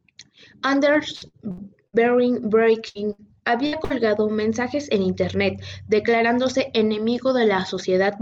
Anders Behring Breivik había colgado mensajes en Internet declarándose enemigo de la sociedad